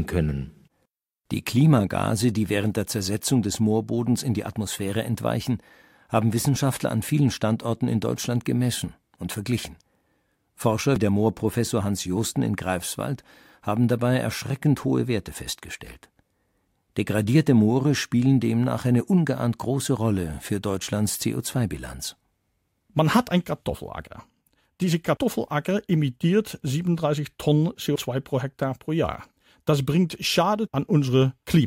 können. Die Klimagase, die während der Zersetzung des Moorbodens in die Atmosphäre entweichen, haben Wissenschaftler an vielen Standorten in Deutschland gemessen und verglichen. Forscher der Moorprofessor Hans Josten in Greifswald haben dabei erschreckend hohe Werte festgestellt. Degradierte Moore spielen demnach eine ungeahnt große Rolle für Deutschlands CO2-Bilanz. Man hat ein Kartoffelacker. Diese Kartoffelacker emittiert 37 Tonnen CO2 pro Hektar pro Jahr. Das bringt Schade an unsere Klima.